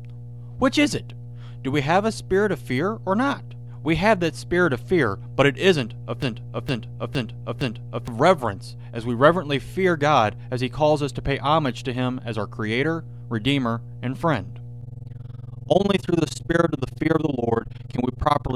Which is it? Do we have a spirit of fear or not? We have that spirit of fear, but it isn't a fearful of reverence as we reverently fear God as He calls us to pay homage to Him as our Creator, Redeemer, and Friend. Only through the spirit of the fear of the Lord can we properly